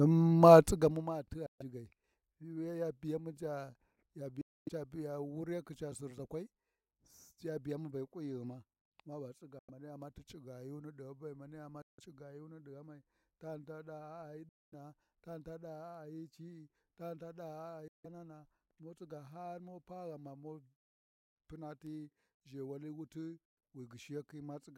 don ma tsigamu, ma tigha jiggai Piwuyi ya biyamu Wuryakhi Ca Sirʒakwai, ya biyamu be ƙwinyighima, Sai ma tsiga maniya Uhma C’igayuni ɗi ghamain maummati cigayunɗi ghamai tani taɗa a'a hyi ɗana’a tani ta ɗaa a'a hyi ci’i. Tani taɗa a-a hy ɗaana’a mu tsiga har mu putsa ghamai har ma puma ti zhewali wuli wi ghishi yakhi mu